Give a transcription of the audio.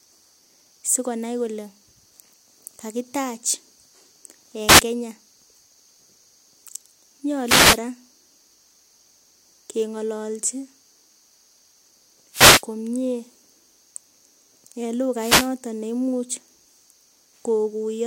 sikonai kole kakitach eng Kenya nyolu kora keng'ololchi komie en lukait noton neimuch kokuyo